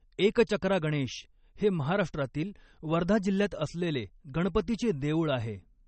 एकचक्रा गणेश हे महाराष्ट्रातील वर्धा जिल्ह्यात असलेले गणपतीचे देउळ आहे.